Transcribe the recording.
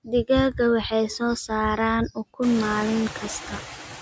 Digaagga waxay soo saaraan ukun maalin kasta.